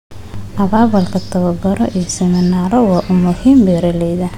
Abaabulka tababaro iyo siminaaro waa u muhiim beeralayda.